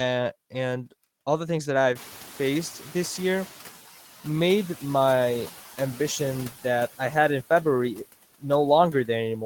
and, and other things that I've faced this year made my ambition that I had in February no longer there anymore.